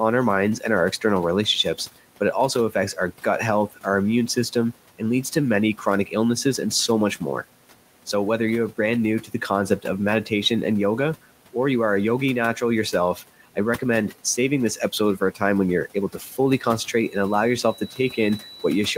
on our minds and our external relationships, but it also affects our gut health, our immune system, and leads to many chronic illnesses and so much more. So, whether you are brand new to the concept of meditation and yoga, or you are a yogi natural yourself, I recommend saving this episode for a time when you're able to fully concentrate and allow yourself to take in what Yashoda